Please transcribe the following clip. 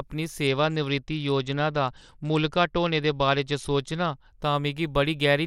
अपनी सेवानिवृत्ति योजना दा मुल्ल घट्ट होने दे बारे च सोचनां तां मिगी बड़ी गैहरी